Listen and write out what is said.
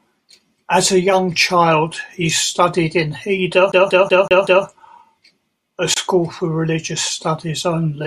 As a young child he studied in heder, a school for religious studies only.